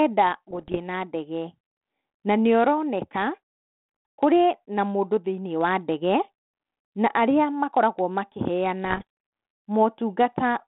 akenda gũthiĩ na ndege, na nĩ ũroneka kũrĩ na mũndũ thĩiniĩ wa ndege, na arĩa makoragwo makĩheana motungata